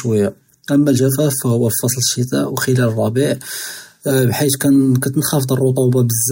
שְוַיָּה, אַמָּא לְגִ'פָּה הִיא פִּפְּסֶל שְּתָא וּכְ'לַאל לְרַבִּיע בְּחֵית כּתְנְחַאפِض רְטוּבַּה בְּזַאף